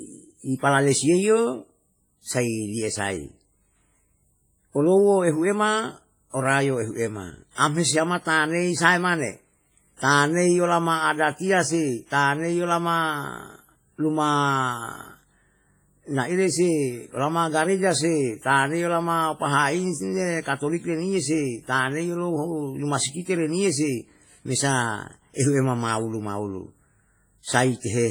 ipalalesi yeiyo, sai lia sai, olowa rehuema orayo lehuema, amhe si ama tanei sai mane, tanei yo lama adatiya si tanei yolama luma naire se lama gareja si tanei yo lama pahain niye katolik le niye si tanei louhu lumasikite le niye si mesa ehuema maulu maulu, sai tehe